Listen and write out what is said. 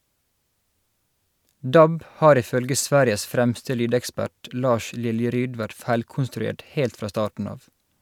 DAB har ifølge Sveriges fremste lydekspert Lars Liljeryd vært feilkonstruert helt fra starten av.